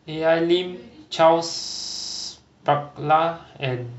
A L Lim Charles Paglar and